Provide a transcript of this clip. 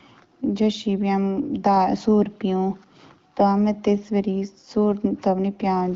आगे हमें तेतुके तामिये दो राखनो ते तेंदो पानी